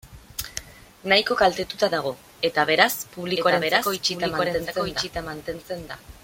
Nahiko kaltetua dago, eta beraz publikoarentzako itxita mantentzen da.